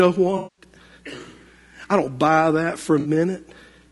know what? I don't buy that for a minute